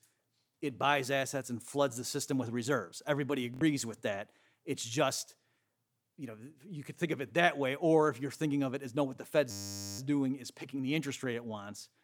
it buys assets and floods the system with reserves. Everybody agrees with that. It's just, you know, you could think of it that way, or if you're thinking of it as no, what the Fed's doing is picking the interest rate it wants.